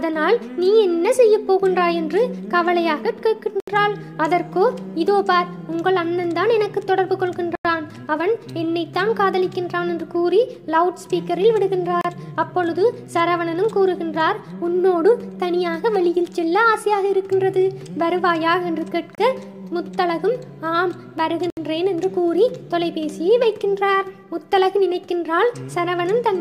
அதனால் நீ என்ன செய்ய போகின்றாய் என்று கவலையாக கேட்கின்றாள் அதற்கோ இதோ பார் உங்கள் அண்ணன் தான் எனக்கு தொடர்பு கொள்கின்றான் அவன் என்னைத்தான் காதலிக்கின்றான் என்று கூறி லவுட் ஸ்பீக்கரில் விடுகின்றார் அப்பொழுது சரவணனும் கூறுகின்றார் என்றார் உன்னோடு தனியாக வெளியில் செல்ல ஆசையாக இருக்கின்றது வருவாயா என்று கேட்க முத்தழகும் ஆம் வருகின்றேன் என்று கூறி தொலைபேசியை வைக்கின்றார் முத்தழகு நினைக்கின்றாள் சரவணன் தன்மை